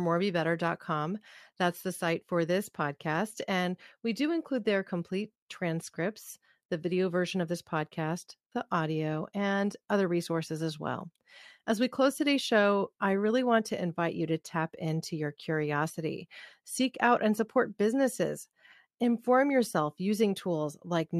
caremorebebetter.com. That's the site for this podcast. And we do include their complete transcripts, the video version of this podcast, the audio, and other resources as well. As we close today's show, I really want to invite you to tap into your curiosity, seek out and support businesses, inform yourself using tools like